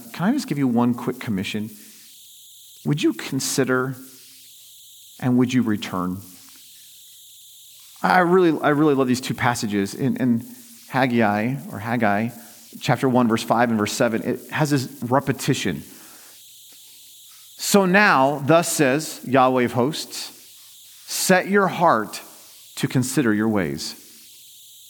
can I just give you one quick commission? would you consider and would you return? I really, I really love these two passages in, in Haggai or Haggai, chapter 1, verse 5 and verse 7. It has this repetition. So now, thus says Yahweh of hosts, set your heart to consider your ways.